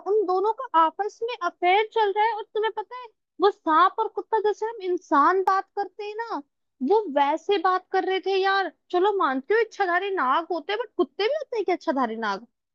उन दोनों का आपस में अफेयर चल रहा है और तुम्हें पता है वो सांप और कुत्ता जैसे हम इंसान बात करते हैं ना वो वैसे बात कर रहे थे यार चलो मानती हूँ इच्छाधारी नाग होते हैं बट कुत्ते भी होते हैं कि इच्छाधारी नाग